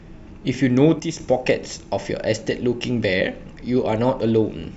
if you notice pockets of your estate looking bare you are not alone